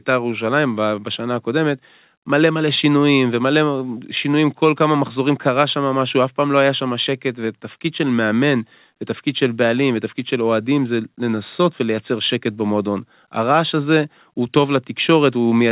בית"ר ירושלים בשנה הקודמת, מלא מלא שינויים, ומלא שינויים כל כמה מחזורים קרה שם משהו, אף פעם לא היה שם שקט, ותפקיד של מאמן, ותפקיד של בעלים, ותפקיד של אוהדים, זה לנסות ולייצר שקט במועדון. הרעש הזה הוא טוב לתקשורת, הוא